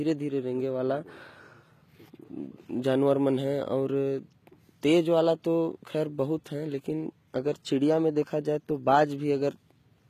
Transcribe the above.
जेमन बहुते धीमा